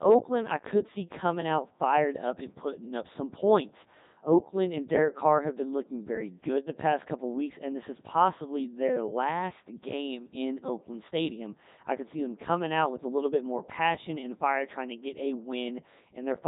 Oakland, I could see coming out fired up and putting up some points. Oakland and Derek Carr have been looking very good the past couple weeks, and this is possibly their last game in Oakland Stadium. I could see them coming out with a little bit more passion and fire, trying to get a win in their